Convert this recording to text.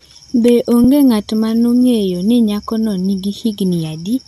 Be onge ng’at ma nong’eyo ni nyakono nigi higni adi?